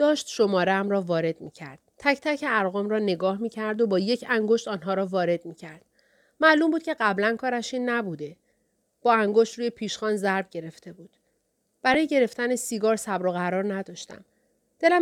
داشت هم را وارد می کرد. تک تک ارقام را نگاه می کرد و با یک انگشت آنها را وارد می کرد. معلوم بود که قبلا کارش این نبوده. با انگشت روی پیشخان ضرب گرفته بود. برای گرفتن سیگار صبر و قرار نداشتم. دلم